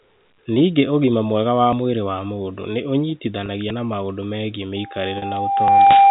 Ningĩ ũgima mwega wa mwĩrĩ wa mũndũ nĩ ũnyitithanagia na maũndũ megiĩ mĩikarĩre na ũtonga.